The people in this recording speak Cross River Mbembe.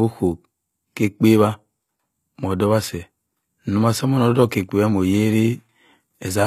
chop. ke-ekpe-wa modowa-se. ndo-chi modop ke-ekpe-wa moyere esangha